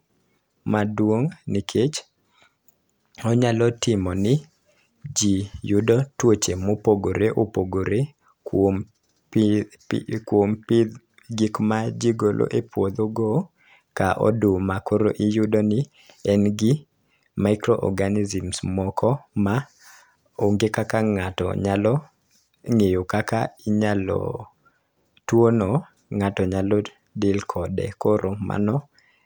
maduong' nikech onyalo timoni jii yudo tuoche mopogore opogore kuom pith pi kuom pidh gik ma gigolo puodho ka oduma iyudo ni en gi micro organisms moko ma onge kak ng'ato nyalo ng'eyo kak inyalo tuo no ng'ato nyalo deal kode koro mano